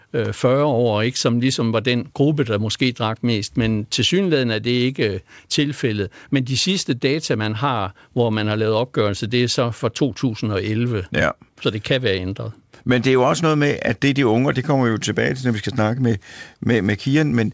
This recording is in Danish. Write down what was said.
40 øh, år, ikke som ligesom var den gruppe, der måske drak mest, men til synligheden er det ikke øh, tilfældet. Men de sidste data, man har, hvor man har lavet opgørelse, det er så fra 2011, ja. så det kan være ændret. Men det er jo også noget med, at det de unge, det kommer jo tilbage til, når vi skal snakke med, med, med Kian, men,